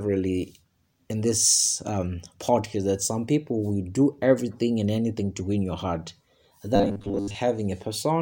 severally in this um, podcast, that some people will do everything and anything to win your heart. That includes having a persona